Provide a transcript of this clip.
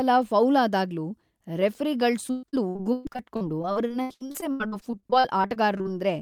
ಸಲ ಫೌಲ್ ಆದಾಗ್ಲೂ ರೆಫರಿಗಳ್ ಸುತ್ಲೂ ಗುಂಪ್‌ಕಟ್ಕೊಂಡು ಅವ್ರನ್ನ‌ ಹಿಂಸೆ ಮಾಡೋ ಫುಟ್ಬಾಲ್ ಆಟಗಾರ್ರೂಂದ್ರೆ